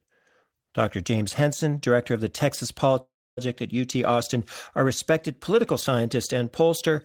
Dr. James Henson, director of the Texas Politics Project at UT Austin, a respected political scientist and pollster